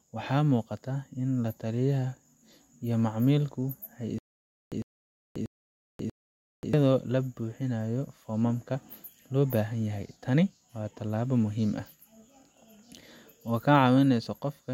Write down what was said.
Waxaa muuqata in la taliyaha iyo macmiilku ay iyadoo la buuxinayo foomamka loo baahan yahay. Tani waa tallaabo muhiim ah oo ka caawinaysa qofka